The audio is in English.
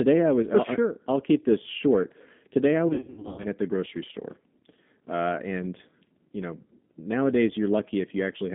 Today I was. For I'll, sure. I, I'll keep this short. Today I was in line at the grocery store, uh, and you know, nowadays you're lucky if you actually